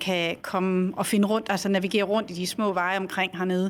kan komme og finde rundt, altså navigere rundt i de små veje omkring hernede.